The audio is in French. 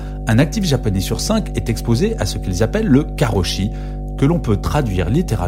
un actif japonais sur 5 est exposé à ce qu'ils appellent le karoshi, que l'on peut traduire littéralement